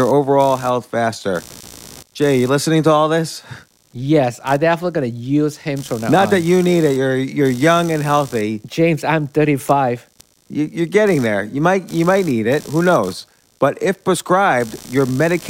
your overall health faster. Jay, you listening to all this? Yes, I definitely gonna use him from now. Not on. that you need it. You're you're young and healthy. James, I'm 35. You, are getting there. You might you might need it. Who knows? But if prescribed, your medication